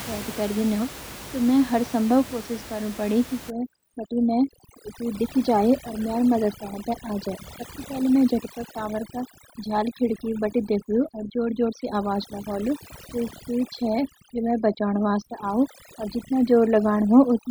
कैद कर दीनु, त मुझ हर संभव कोशिश करनु पड़ी कि कोई बंटै स मुझ दिखी जाए अर म्यर मदद करण आ जाए. सबसे पहले, म झटपट टावर का झ्याल (खिड़की) बट देखूंला अर जोर-जोर स आवाज लगाऊंला, “कोई च यो! बंचाण वास्ते!” अर जितना जोर लगणा हो, उतना